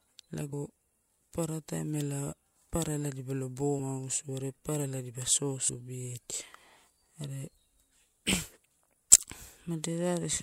lago papara taim elae papara elipa lo bo mausu are papara ela elipa sosobiedia. Are moderate